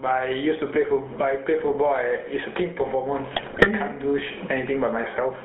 but I used to play foot I play football I it's a team performance I can't do shit anything by myself